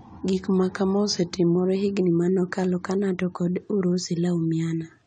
Gik ma kamaa osetimore higni manokalo kaa Nato kod Urusi laumiana,